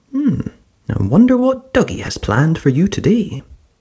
Hmm, I wonder what Duggee has planned for you today.